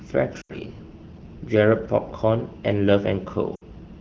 Factorie Garrett Popcorn and Love and Co